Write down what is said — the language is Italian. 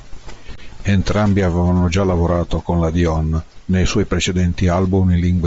Entrambi avevano già lavorato con la Dion nei suoi precedenti album in lingua